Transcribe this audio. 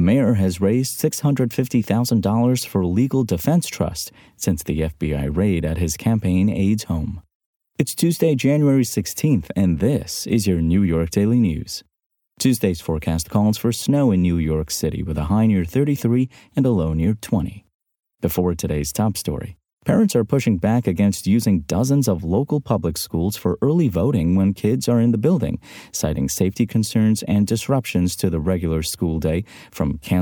mayor has raised $650,000 for legal defense trust since the FBI raid at his campaign aide's home. It's Tuesday, January 16th, and this is your New York Daily News. Tuesday's forecast calls for snow in New York City with a high near 33 and a low near 20. Before today's top story, Parents are pushing back against using dozens of local public schools for early voting when kids are in the building, citing safety concerns and disruptions to the regular school day, from